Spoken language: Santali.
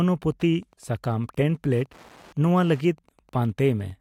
'ᱚᱱᱟᱯᱚᱛᱤ ᱥᱟᱠᱟᱢ ᱴᱮᱢᱯᱞᱮᱴ' ᱱᱚᱣᱟ ᱞᱟᱹᱜᱤᱫ ᱯᱟᱱᱛᱮᱭ ᱢᱮ ᱾